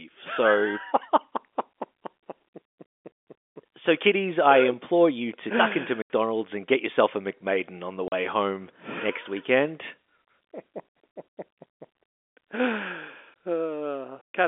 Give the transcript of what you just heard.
So. So, kiddies, I implore you to duck into McDonald's and get yourself a McMaiden on the way home next weekend uh,